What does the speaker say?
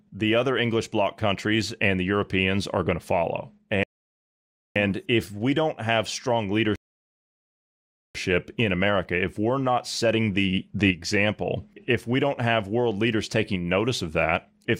the other English bloc countries and the Europeans are going to follow. And if we don't have strong leadership in America, if we're not setting the the example, if we don't have world leaders taking notice of that, if